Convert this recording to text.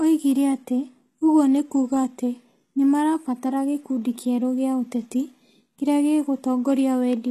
oigire atĩ ũguo nĩ kuuga atĩ nĩ marabatara gĩkundi kĩerũ gĩa ũteti kĩrĩa gĩgũtongoria wendi